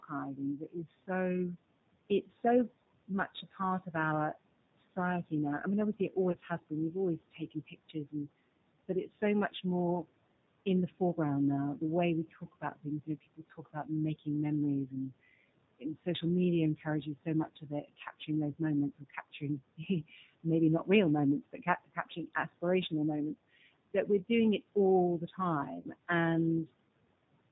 archiving that is so it's so much a part of our society now. I mean, obviously, it always has been. We've always taken pictures, and but it's so much more in the foreground now the way we talk about things you know people talk about making memories and in social media encourages so much of it capturing those moments or capturing maybe not real moments but capturing aspirational moments that we're doing it all the time and